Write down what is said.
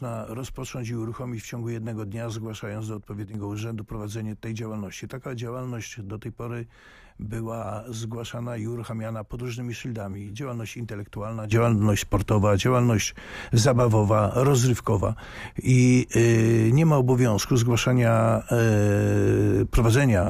można rozpocząć i uruchomić w ciągu jednego dnia, zgłaszając do odpowiedniego urzędu prowadzenie tej działalności. Taka działalność do tej pory była zgłaszana i uruchamiana pod różnymi szyldami. Działalność intelektualna, działalność sportowa, działalność zabawowa, rozrywkowa. I y, nie ma obowiązku zgłaszania y, prowadzenia,